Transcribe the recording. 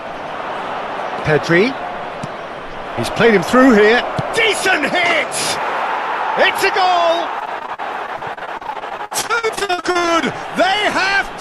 Pedri. He's played him through here. Decent hit! It's a goal! Two to the good! They have